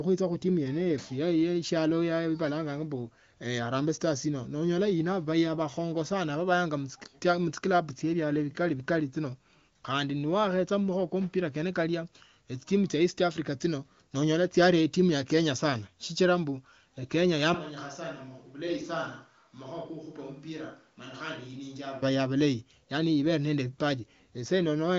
nekhuicha khutimu itano ye eshialo ya balanga harambe stars ino nonyola ili nende babayi bakhonga sana babayanga muchiklabu mshialo mkali mkali chino khandi. Nawakhecha khu mpira kwenu kalya echitim chya east africa chino noonyola chiaria etinmu ya kenya sana sichila mbu kenya yamanyikha sana bulayi sana khumakhuwa ko kha khuwa mpira mala khandi inia babayi balayi yani ibene. Nende vipaji asaino